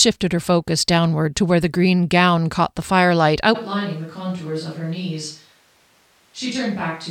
shifted her focus downward to where the green gown caught the firelight, outlining the contours of her knees. She turned back to